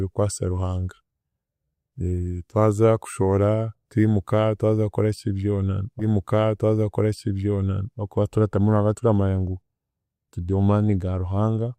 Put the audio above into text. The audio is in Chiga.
turabikwasa Ruhanga twaza kushohora, twimuka twaza kukoraki byona n’okuba turatamu Ruhanga turamanya ngu turi omu maani ga Ruhanga